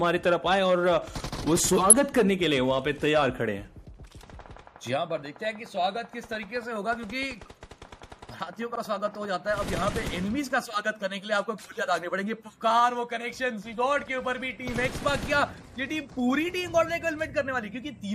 हमारी तरफ आए और वो स्वागत करने के लिए वहां पे तैयार खड़े हैं जी हाँ पर देखते हैं कि स्वागत किस तरीके से होगा क्योंकि हाथियों का स्वागत हो जाता है अब यहाँ पे एनिमीज का स्वागत करने के लिए आपको गोलियां दागनी पड़ेगी पुकार वो कनेक्शन रिकॉर्ड के ऊपर भी टीम एक्स एक्सपा किया ये टीम पूरी टीम गोल्डे को हेलमेट करने वाली क्योंकि